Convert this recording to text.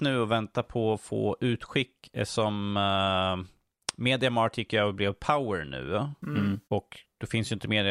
nu och väntar på att få utskick eh, som uh, Mediamart gick över och blev Power nu. Mm. mm. Och då finns ju inte